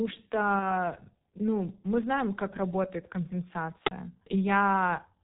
что ну, мы знаем, как работает компенсация. я